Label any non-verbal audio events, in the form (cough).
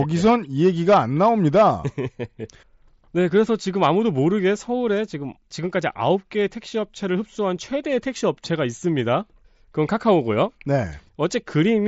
거기선 이 얘기가 안 나옵니다. (laughs) 네, 그래서 지금 아무도 모르게 서울에 지금 지금까지 9개의 택시 업체를 흡수한 최대의 택시 업체가 있습니다. 그건 카카오고요. 네. 어제 그림이